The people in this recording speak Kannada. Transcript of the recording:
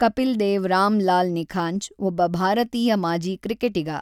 ಕಪಿಲ್ ದೇವ್ ರಾಮಲಾಲ್ ನಿಖಾಂಜ್ ಒಬ್ಬ ಭಾರತೀಯ ಮಾಜಿ ಕ್ರಿಕೆಟಿಗ.